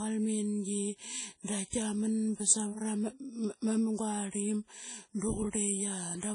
qalmingi da kia man ba savra ma, ma munga rlm da qurli qia dav